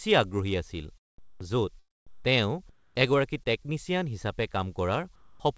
আগ্ৰহী আছিল, য’ত তেওঁ এগৰাকী টেকনিশ্যন হিচাপে কাম কৰাৰ